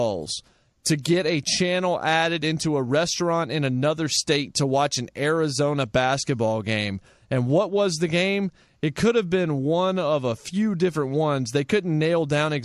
calls to get a channel added into a restaurant in another state to watch an Arizona basketball game. And what was the game? It could have been one of a few different ones. They couldn't nail down